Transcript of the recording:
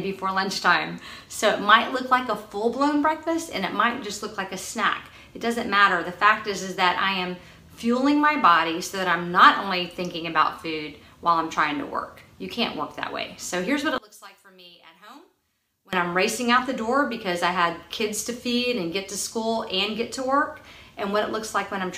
before lunchtime. So it might look like a full-blown breakfast and it might just look like a snack. It doesn't matter. The fact is, is that I am fueling my body so that I'm not only thinking about food while I'm trying to work. You can't work that way. So here's what it looks like for me at home when I'm racing out the door because I had kids to feed and get to school and get to work and what it looks like when I'm